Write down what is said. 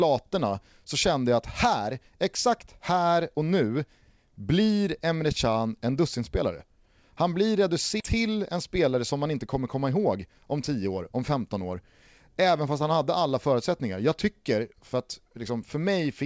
flatorna så kände jag att här, exakt här och nu, blir Emre Can en dussinspelare. Han blir reducerad till en spelare som man inte kommer komma ihåg om 10 år, om 15 år. Även fast han hade alla förutsättningar. Jag tycker, för att liksom, för mig